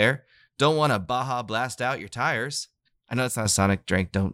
there. Don't want to Baja blast out your tires. I know it's not a Sonic drink, don't